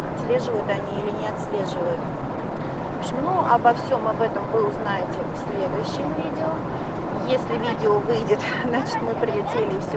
отслеживают они или не отслеживают. В общем, ну, обо всем об этом вы узнаете в следующем видео. Если видео выйдет, значит, мы прилетели, и все